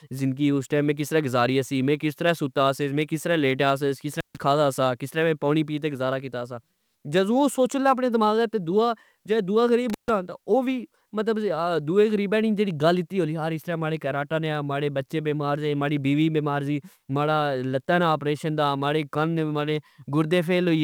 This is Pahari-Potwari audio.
زندگی اس ٹئم میں کسرہ گزاری ہوسی میں کسرہ ستیاس ،میں کسرہ لیٹیاس، کسرہ کھادا سا، کسترہ میں پانی پی تہ گزارا کیتا سا ۔جدواوسوچو نا اپنے دماغہچ تہ دؤا دؤا اگر اے او وی دوئے غریبہ نی جیڑی گل کیتی ہونی جسرہ ماڑے کر آٹا نی آیا ماڑے بچے بیمارسی، ماڑی بیوی بیمار سی، ماڑا لتہ نا آپریشن دا، ماڑے کن ،ماڑے گردے فیل ہوئی